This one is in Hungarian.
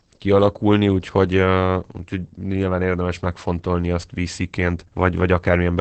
kialakulni, úgyhogy, uh, úgyhogy nyilván érdemes megfontolni azt VC-ként, vagy, vagy akármilyen